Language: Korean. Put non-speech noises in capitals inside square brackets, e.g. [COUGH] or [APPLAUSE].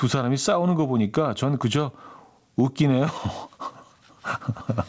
두 사람이 싸우는 거 보니까 전 그저 웃기네요. [LAUGHS]